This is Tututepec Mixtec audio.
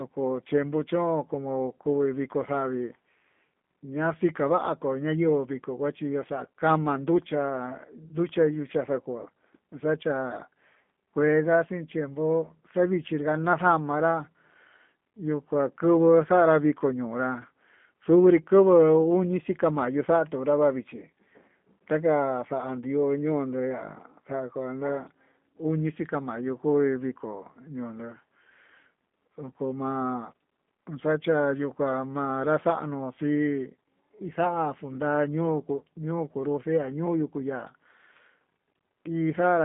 Noko chienpo chón komo viko xavii, ñaxii keva'a ko'ó ñaño viko kuachí ko xakuá amanducha nduchá nduchá xakuá, xachá njuega xii tiempo xarvichinga naxavanrá ñokakuvuu xanrá viko ñonrá xobri kobo uni xika'a mayó xa'a tunrá va'a vichí taka xandío ñoo ndi'á jakuana'a uni xika mayó kue viko ñonó, oko ma'a xachá yuka ma'á manra xano xii, inja unda ñoo ñokuu no konrunjia ñoño kuña'a iin xanrá